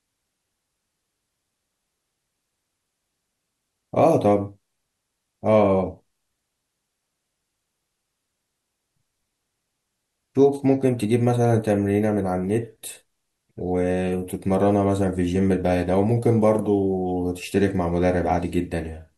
اه طبعا اه شوف ممكن تجيب مثلا تمرينه من على النت و- وتتمرنها مثلا في الجيم البعيد او ممكن برضو تشترك مع مدرب عادي جدا يعني